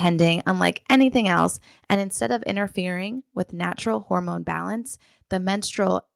pending, unlike anything else, and instead of interfering with natural hormone balance, the menstrual